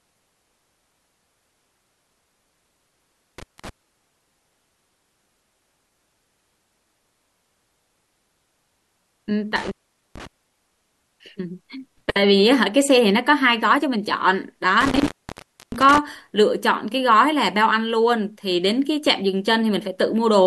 ừ, ừ. tại vì á, hả cái xe thì nó có hai gói cho mình chọn đó lựa chọn cái gói là bao ăn luôn thì đến cái trạm dừng chân thì mình phải tự mua đồ